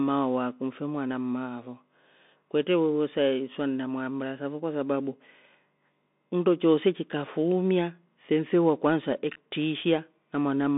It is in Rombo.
mmao wako ni fe mwana mmafoo kwetre we wosa iishwa na mwamrasa fo kwasababu nndo choose kikafuumia fenfe wakwansa ektrishia na mwanammao